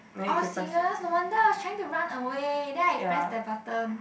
oh serious no wonder I was trying to run away then I press the button